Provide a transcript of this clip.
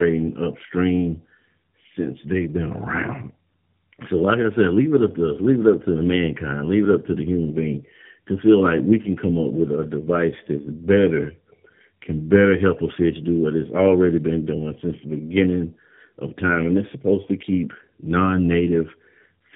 upstream since they've been around. So, like I said, leave it up to us, leave it up to the mankind, leave it up to the human being to feel like we can come up with a device that's better can better help a fish do what it's already been doing since the beginning of time. And it's supposed to keep non native